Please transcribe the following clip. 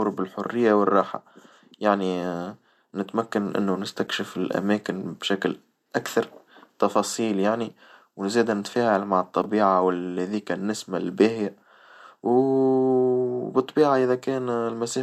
بالحرية والراحة، يعني نتمكن إنه نستكشف الأماكن بشكل أكثر تفاصيل يعني وزادة نتفاعل مع الطبيعة وهذيكا النسمة الباهية وبالطبيعة إذا كان المسافة